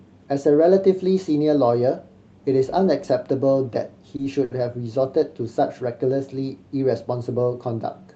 as a relatively senior lawyer it is unacceptable that he should have resorted to such recklessly irresponsible conduct